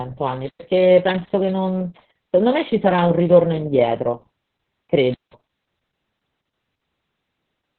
anni, perché penso che non, secondo me ci sarà un ritorno indietro, credo.